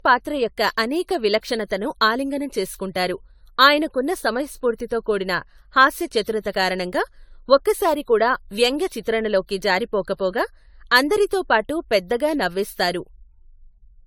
పాత్ర యొక్క అనేక విలక్షణతను ఆలింగనం చేసుకుంటారు, ఆయనకున్న సమయస్ఫూర్తితో కూడిన హాస్యచతురత కారణంగా, ఒక్కసారి కూడా వ్యంగ్య చిత్రణలోకి జారిపోకపోగా అందరితో పాటు పెద్దగా నవ్వేస్తారు.